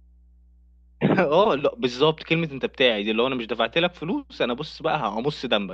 اه لا بالظبط كلمة انت بتاعي دي اللي هو انا مش دفعت لك فلوس انا بص بقى همص دمك